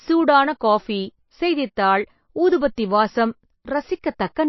சூடான காபி, செய்தித்தாள், ஊதுபத்தி வாசம் ரசிக்கத்தக்க